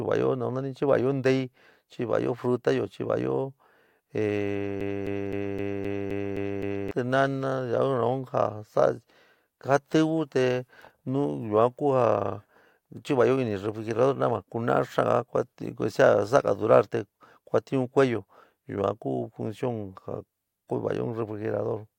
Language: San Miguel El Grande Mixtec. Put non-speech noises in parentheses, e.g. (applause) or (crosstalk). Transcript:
kunchava'ayo nu nani chiva'ayo ntey'u, chiva'ayo frutayo, chiva'ayo ehhh tinána (unintelligible) jatiwi te nu yuaán ku jaá chiva'ayo ini refrigerador nava kuna'á xaánga osea sa'aga durar teé kuatiún kueéyo. yuan ku funcion ja ku'únva'ayo in refrigerador.